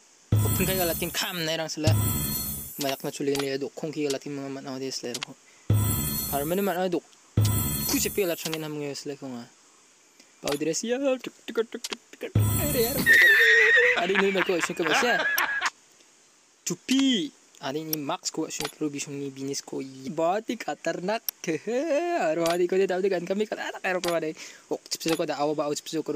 오픈 가이가 라틴 캄 나랑 슬라 mayak na chuli ni aduk kongki alati mga mat na odes lero har mani mat aduk kuse pi alat sangin ham ngayos lero ko nga pau dire siya tuk tuk tuk tuk tuk ari ni mako isin ka basya tupi ari ni max ko isin ka rubi sung ni binis ko bati katarnak kehe aro adi ko de tau de kan kami kan ana kero ko wadai ok tsipsi ko da awa ba awa tsipsi ko